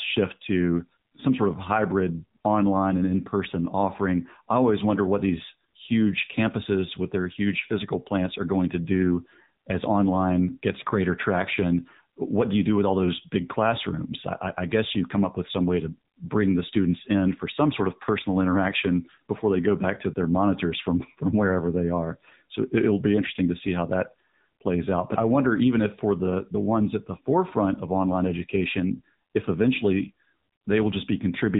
shift to some sort of hybrid online and in person offering. I always wonder what these huge campuses with their huge physical plants are going to do as online gets greater traction. What do you do with all those big classrooms? I, I guess you come up with some way to bring the students in for some sort of personal interaction before they go back to their monitors from, from wherever they are. So it, it'll be interesting to see how that plays out. But I wonder even if for the the ones at the forefront of online education, if eventually they will just be contributing